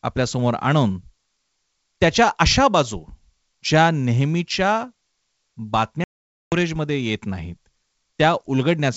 आपल्यासमोर आणून त्याच्या अशा बाजू ज्या नेहमीच्या बातम्यांच्या कव्हरेजमध्ये येत नाहीत त्या उलगडण्याचा